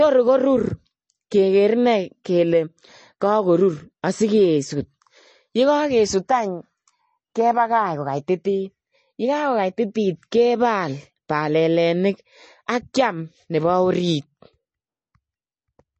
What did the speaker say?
toor korur keker ineii kelee kokorur asikesut, yekokesut any kebakach kokaititit, yekakokaititit kebaal balelenik akiam neboo oriit.